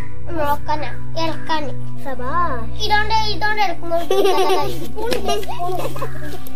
നോക്കാനാ ഇറക്കാന് ഇതോണ്ട് ഇതോണ്ട് ഇറക്കുമ്പോ